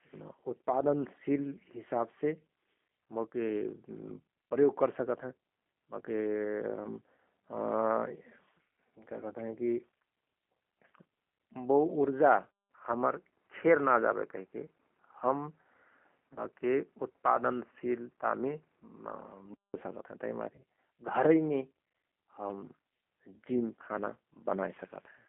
उत्पादन सिल हिसाबसे बोके प्रयोग करसकत हयं क कहत हयं कि वो उर्जा हमर खेर ना जावय कहिके हम बाके उत्पादनसिलतामे बदल सकत हयं तहिमारे घरैमे जिम खाना बनाएसकत हयं